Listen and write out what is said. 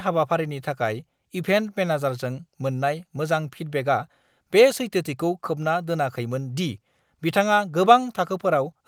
हाबाफारिनि थाखाय इभेन्ट मेनेजारजों मोन्नाय मोजां फिडबेकआ बे सैथोथिखौ खोबना दोनाखैमोन दि बिथाङा गोबां थाखोफोराव